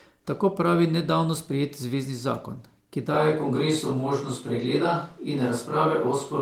Tako pravi nedavno sprejeti zvezni zakon, ki daje kongresu možnost pregleda in razprave o